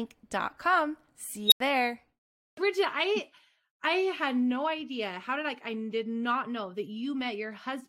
thevbaclink.com. See there. Brigette, I. I had no idea. How did I? I did not know that you met your